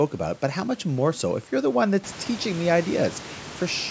about, but how much more so if you're the one that's teaching the ideas? For sure